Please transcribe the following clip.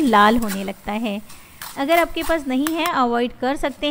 लाल होने लगता है अगर आपके पास नहीं है अवॉइड कर सकते